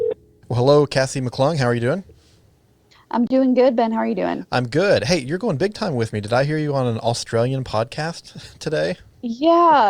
Well, hello, Kassie McClung. How are you doing? I'm doing good, Ben. How are you doing? I'm good. Hey, you're going big time with me. Did I hear you on an Australian podcast today? Yeah.